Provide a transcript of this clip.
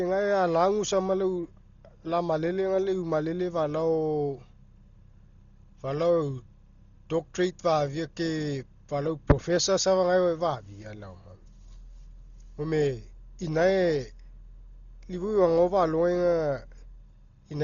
gae alagu samagai lau lamalele aga, lau eu alele. Falao falao eu doctorate fafia ke falao eu professor safa gae fafia laoma moisa. Gome inae lau ifou eu agofa'a alogai